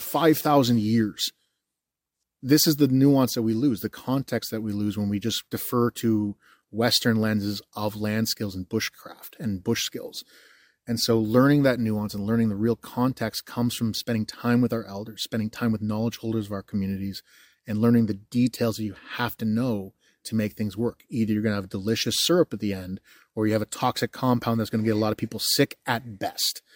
5,000 years. This is the nuance that we lose, the context that we lose when we just defer to Western lenses of land skills and bushcraft and bush skills. And so learning that nuance and learning the real context comes from spending time with our elders, spending time with knowledge holders of our communities, and learning the details that you have to know to make things work. Either you're going to have delicious syrup at the end, or you have a toxic compound that's going to get a lot of people sick at best.